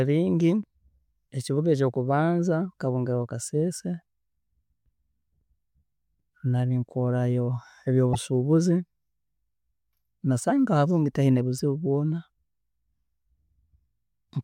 bingi, ekibuga ekyokubanza nkabungiraho Kasese nari ninkoorrayo ebyobusuubuzi, nasanga harungi tihaine buzibu bwoona,